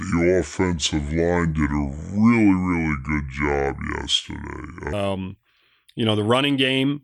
the offensive line did a really really good job yesterday. Um, you know, the running game